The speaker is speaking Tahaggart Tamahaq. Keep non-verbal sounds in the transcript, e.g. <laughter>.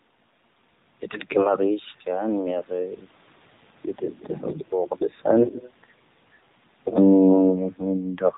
<hesitation> ⵀⴻⴷⵉⵍⴽⴻ ⵡⴰⴷ ⵉⵙⵀ ⴽⴰⵏ ⵢⴻⵜⵉⵜⵜⴻ ⴽⵀⵓⵍⵙⴰⵏ ⵏⴷⵓⵔⵀⴰⵏⵉ ⵙⴰⵍⵎ ⴰⵀⴰⵍⵉ ⴽⵓⵡⴰⵉⵜ cⵍⴰⵉⵙⵉⴽⵉⵢⵢⴰⵏ ⴷⴻⴷⵉcⴰ ⵢⴰ ⵀⴰⵔⵉⵏ ⵀⴰⵙⴻⴳⴰⵔ ⵙⴰⵏ ⵏⴰⴷⴰ ⵡⴻⵔⵀⴰⵏ ⵀⴰⵇⴻⵏⵀⴰⵇ ⵏⵎⴰⵙⴰⵍⴻⴽ ⴰⴳⵀⴰ